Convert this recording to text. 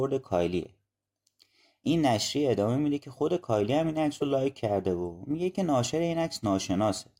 کایلیه این نشریه ادامه میده که خود کایلی هم این عکس رو لایک کرده و میگه که ناشر این عکس ناشناسه